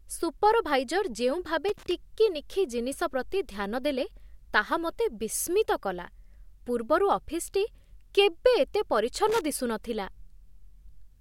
Supervisor ଯେଉଁ ଭାବେ ଟିକିନିଖି ଜିନିଷ ପ୍ରତି ଧ୍ୟାନ ଦେଲେ, ତାହା ମୋତେ ବିସ୍ମିତ କଲା। ପୂର୍ବରୁ ଅଫିସଟି କେବେ ଏତେ ପରିଚ୍ଛନ୍ନ ଦିଶୁନଥିଲା!